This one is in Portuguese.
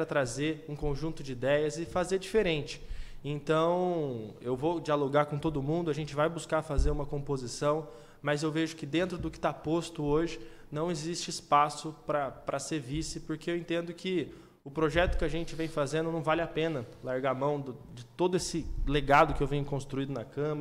trazer um conjunto de ideias e fazer diferente. Então, eu vou dialogar com todo mundo, a gente vai buscar fazer uma composição, mas eu vejo que dentro do que está posto hoje, não existe espaço para ser vice, porque eu entendo que o projeto que a gente vem fazendo não vale a pena largar a mão do, de todo esse legado que eu venho construído na Câmara,